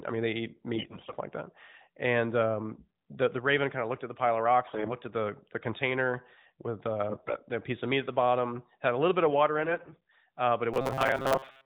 I mean, they eat meat and stuff like that. And um, the the raven kind of looked at the pile of rocks and he looked at the the container with uh, that, piece of meat at the bottom. Had a little bit of water in it, uh, but it wasn't high enough.